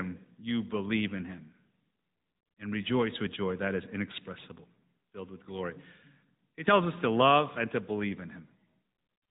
him, you believe in him and rejoice with joy that is inexpressible, filled with glory. He tells us to love and to believe in him.